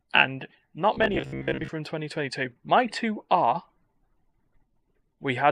and not many of them are going to be from 2022. My two are. We had